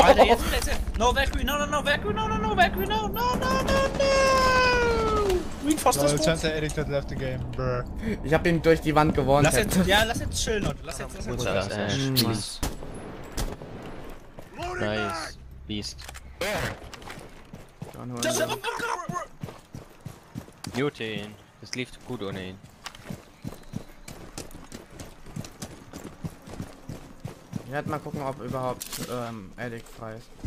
Alter, jetzt bitte! No Vacui, no, no, no, Vacuum, no, no, no, Vacuum, no, no, no, no, no! Reinforce no, das chance Eric that left the game, bruh. Ich hab ihn durch die Wand gewonnen. Lass jetzt, ja, lass jetzt chillen und lass jetzt, lass jetzt. chillen. jetzt. Mm. Nice. nice. Beast. John, Mute ihn. Das lief gut ohne ihn. Wir werden mal gucken, ob überhaupt ähm, Alec frei ist.